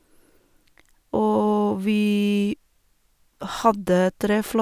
Og vi hadde tre